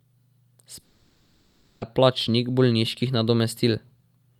plačnik bolniških nadomestil.